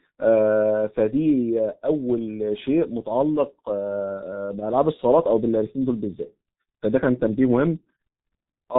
آه، فدي اول شيء متعلق آه، آه، بالعاب الصالات او باللاعبين دول بالذات فده كان تنبيه مهم